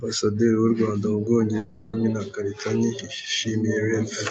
Ambasaderi w’u Rwanda mu Bwongereza Yamina Karitanyi, yashimiye Rev.